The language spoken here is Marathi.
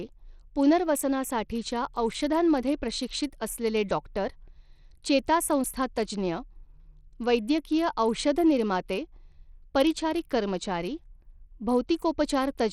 पुनर्वसनासाठीच्या औषधांमध्ये प्रशिक्षित असलेले डाॅक्टर, चेतासंस्थातज्ज्ञ, वैद्यकीय औषधनिर्माते, परिचारिक कर्मचारी, भौतिकोपचारतज्ज्ञ,